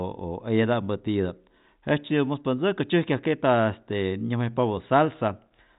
o eyata'mä tiyäta'p, jejtzyetä muspa ntzäkä, tzyäjkyajke'ta este nyäjmayajpapä salsa,